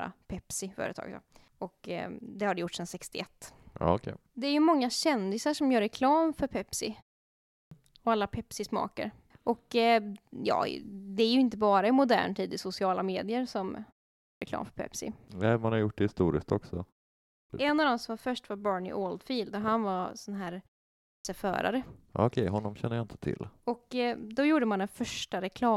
Pepsi, företaget. Och eh, det har det gjort sedan 61. Ja, okay. Det är ju många kändisar som gör reklam för Pepsi. Och alla Pepsi-smaker. Och eh, ja, det är ju inte bara i modern tid i sociala medier som reklam för Pepsi. Nej, man har gjort det historiskt också. En av dem som var först var Barney Oldfield och han var sån här racerförare. Okej, honom känner jag inte till. Och eh, då gjorde man den första